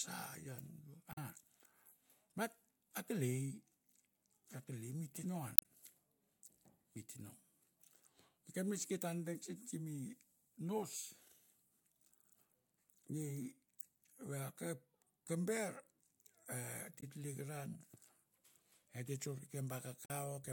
sa ian a bat akelei akelei mi tino an, mi tino, bu kapnets git ta deng sen simi nos gi we akap kamber e te tlekeran ete tsorke ke ba kakau,